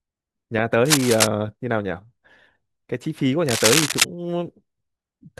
nhà tớ thì ờ, như nào nhỉ cái chi phí của nhà tớ thì cũng